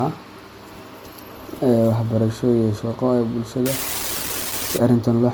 waxbarasho iyo shaqo ee bulshada. Si arrintan loo